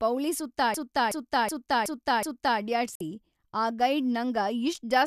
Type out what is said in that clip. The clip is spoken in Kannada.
ಪೌಳಿ ಸುತ್ತ ಅಡ್ಯಾಡ್ಸಿ ಆ ಗೈಡ್‌ ನಂಗ ಇಷ್ಟ್‌